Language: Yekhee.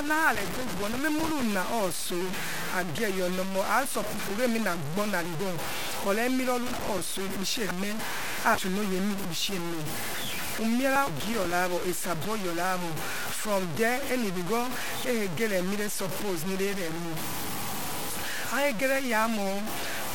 onomonaragereguori emuruna otso hagie younor moh sup uremina gbonarigho oreh emiroru otso agie your oniemowo asor uremina obonomo ore emiroru otso ikpisha eme afiunoyo emikpisha eme umiera egie your rawo from there enirigho ekhere miresupose nereru akhegereyamo